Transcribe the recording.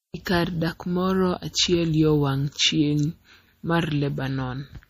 E kar dak moro achiel yo wang` chieng` ma Lebanon